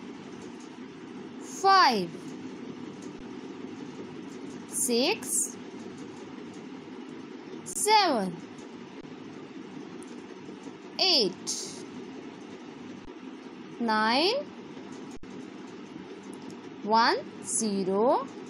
five, six, seven, eight, nine, one zero